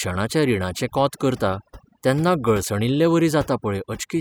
शिक्षणाच्या रिणाचें कोंत करतां तेन्ना गळसणिल्लेवरी जाता पळय अचकीत.